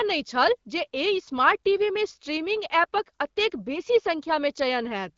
नहि छल जे एहि स्मार्ट टीवीमे स्ट्रीमिंग ऐपक एतेक बेसी संख्या मे चयन होयत!